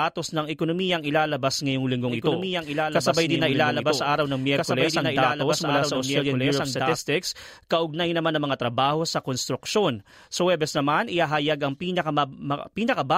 datos ng ekonomiyang ilalabas ngayong linggong ito. Kasabay din na ilalabas sa araw ng Miyerkules ang datos mula sa Australian Bureau of Statistics kaugnay naman ng mga trabaho sa konstruksyon. Sa Webes naman, iahayag ang pinakama, pinakabagong